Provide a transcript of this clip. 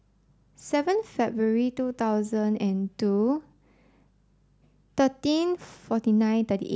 seven February two thousand and two thirteen forty nine thirty